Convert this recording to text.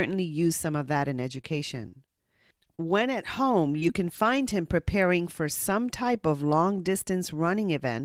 use some of that in education. When at home, you can find him preparing for some type of long distance running event